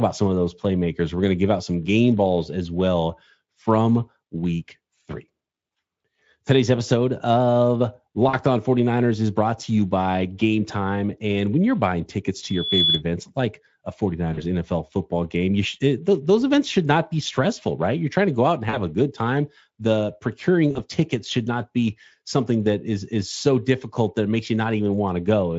about some of those playmakers. We're going to give out some game balls as well from week three. Today's episode of Locked On 49ers is brought to you by Game Time. And when you're buying tickets to your favorite events like a 49ers NFL football game. You sh- it, th- those events should not be stressful, right? You're trying to go out and have a good time. The procuring of tickets should not be something that is is so difficult that it makes you not even want to go,